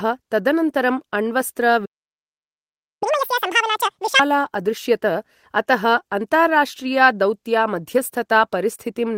तदनन्तरं अण्वस्त्र विनिमयस्य सम्भावना च विशाला अदृश्यत, अतः अन्ताराष्ट्रिया दौत्या मध्यस्थता परिस्थितिं